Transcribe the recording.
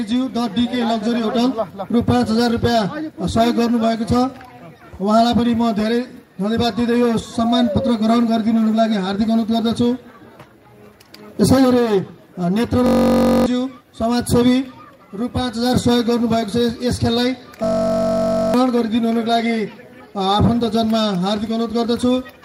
the DK luxury hotel रु पाँच हजार रुपियाँ सहयोग गर्नुभएको छ उहाँलाई पनि म धेरै धन्यवाद दिँदै यो सम्मान पत्र ग्रहण गरिदिनु हुनुको लागि हार्दिक अनुरोध गर्दछु यसै गरी नेत्रबहादुर घरतीज्यू समाजसेवी रु पाँच हजार सहयोग गर्नुभएको छ यस खेललाई सम्मान ग्रहण गरिदिनु हुनुको लागि आफन्त आफन्तजनमा हार्दिक अनुरोध गर्दछु